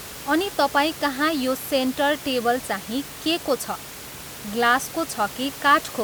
अनि तपाईँकहाँ यो सेन्टर टेबल चाहिँ के को छ? ग्लासको छ कि काठको?